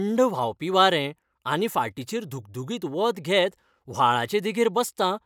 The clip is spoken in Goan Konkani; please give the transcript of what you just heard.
थंड व्हांवपी वारें आनी फाटीचेर धुगधुगीत वत घेत व्हाळाचे देगेर बसतां